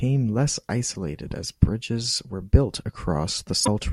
became less isolated as bridges were built across the Salt